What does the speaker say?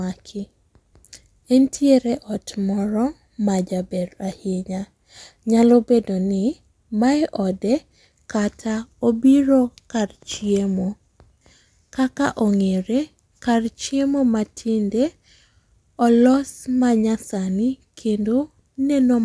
omaki. Entiere ot moro ma jaber ahinya, nyalo bedo ni mae ode kata obiro kar chiemo. Kaka ong’ere kar chiemo ma tinde olos manyasani kendo neno